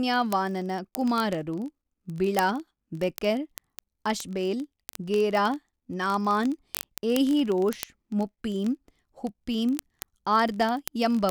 ಬೆನ್ಯಾವಿಾನನ ಕುಮಾ ರರು Bela Becher Ashbel Gera Naaman Ehi Rosh Muppim Huppim ಆರ್ದ